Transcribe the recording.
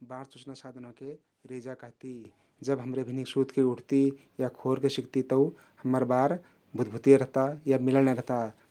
बार चुँच्ना सधन ओहके रेजा कहती । जब हम्रे भिन्हिक सुतके उठ्ती या खोरके सिक्ती तउ हम्मर बार भुतभुतेर रहता या मिलल नाई रहता ।